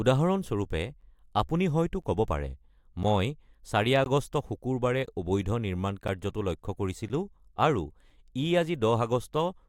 উদাহৰণস্বৰূপে, আপুনি হয়তো ক'ব পাৰে, "মই ৪ আগষ্ট, শুকুৰবাৰে অবৈধ নিৰ্মাণকাৰ্যটো লক্ষ্য কৰিছিলো আৰু ই আজি ১০ আগষ্ট,